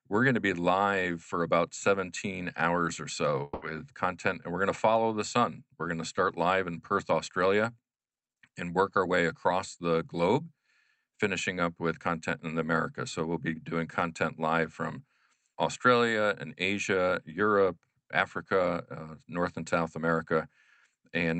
We're going to be live for about 17 hours or so with content, and we're going to follow the sun. We're going to start live in Perth, Australia, and work our way across the globe, finishing up with content in America. So we'll be doing content live from Australia and Asia, Europe, Africa, uh, North and South America. And